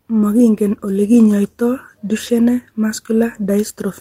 Makingen ole kinyaita Duchenne muscular dystrophy.